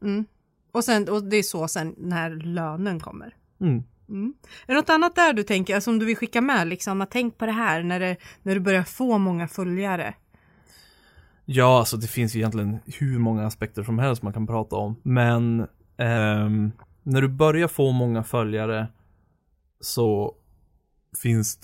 Mm. Och, sen, och det är så sen när lönen kommer. Mm. Mm. Är det något annat där du tänker, som alltså, du vill skicka med liksom, att tänk på det här när, det, när du börjar få många följare? Ja, alltså det finns ju egentligen hur många aspekter som helst man kan prata om, men eh, när du börjar få många följare så finns